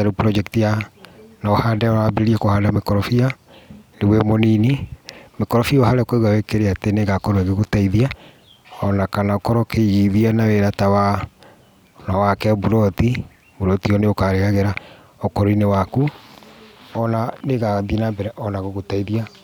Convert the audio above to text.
rĩu ta project ya no wambĩrĩrie kũhanda mĩkorobia rĩu wĩ mũnini, mĩkorobia ĩyo harĩa ũkauga nĩ wĩkĩre atĩ nĩ ĩgakorwo ĩgĩgũteithia, o na kana ũkorwo ũkĩigithia na wĩra ta wa, no wake mburoti ĩrĩa ũngiuga nĩ ũkarĩagĩra ũkũrũ-inĩ waku, o na nĩ ĩgathiĩ na mbere o na gũgũteithia